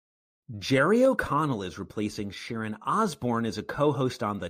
Jerry O'Connell is replacing Sharon Osbourne as a co-host on The